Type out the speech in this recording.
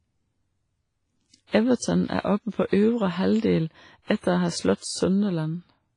Everton er oppe på øvre halvdel, etter å ha slått Sunderland.